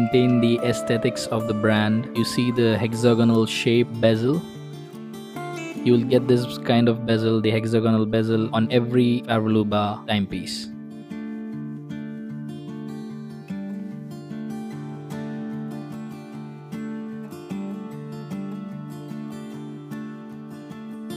maintained the aesthetics of the brand. You see the hexagonal shape bezel. You will get this kind of bezel, the hexagonal bezel, on every Favre Leuba timepiece.